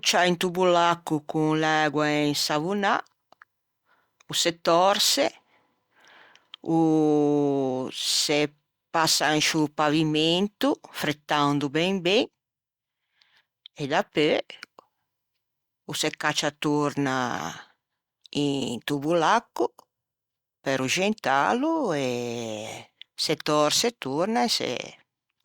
into bollacco con l'ægua insavonâ, o se torçe, o se passa in sciô pavimento frettando ben ben e dapeu o se caccia torna into bollacco pe arruxentâlo e se torçe torna e se